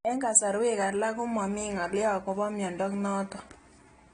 Eng'kasarwek alak ko mami ng'alyo akopo miondo notok